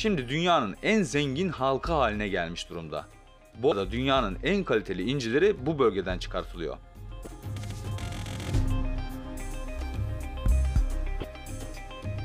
şimdi dünyanın en zengin halkı haline gelmiş durumda. Bu arada dünyanın en kaliteli incileri bu bölgeden çıkartılıyor.